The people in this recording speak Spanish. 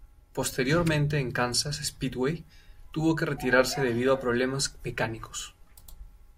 Posteriormente en Kansas Speedway tuvo que retirarse debido a problemas mecánicos.